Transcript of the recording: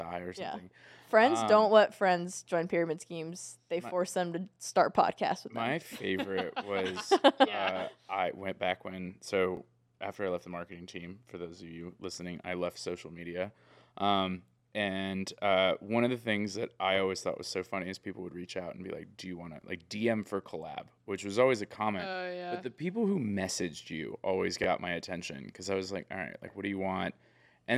die or Yeah. something. Friends Um, don't let friends join pyramid schemes. They my- force them to start podcasts with My favorite was uh, I went back when so after I left the marketing team. For those of you listening, I left social media, um, and uh, one of the things that I always thought was so funny is people would reach out and be like, "Do you want to like DM for collab?" Which was always a comment. Oh, yeah. But the people who messaged you always got my attention because I was like, "All right, like, what do you want?" And